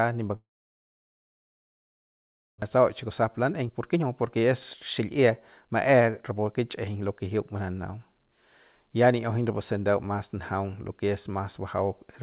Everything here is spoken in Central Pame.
nip mbanjai manatsau chikusap lan'eiñ ¿porkinjiu? Porke es xil'ie mae rapu kichꞌijiñ lo ke jiuk mananaung ya ni'iujun rapuse ndeu mas njaung lo ke es mas bajau